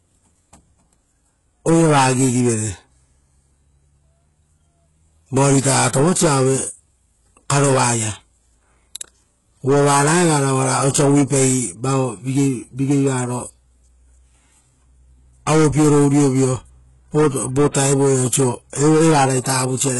o-oira vagi rivere, voarita va tovosia, aue karovaia. Uvva vara eva osa uvuipai ra varuarekare oripape.